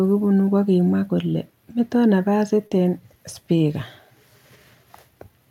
nekokibunu kokimwa kole meto napasit eng spika.